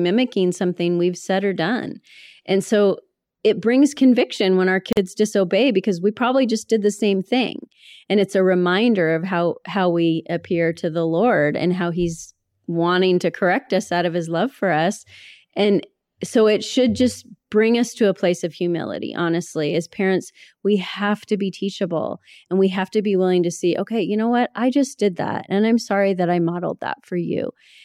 mimicking something we've said or done. And so it brings conviction when our kids disobey because we probably just did the same thing. And it's a reminder of how how we appear to the Lord and how he's wanting to correct us out of his love for us. And so it should just bring us to a place of humility honestly as parents we have to be teachable and we have to be willing to see okay you know what i just did that and i'm sorry that i modeled that for you